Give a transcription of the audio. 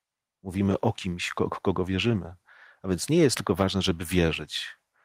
Mówimy o kimś, kogo wierzymy. A więc nie jest tylko ważne, żeby wierzyć,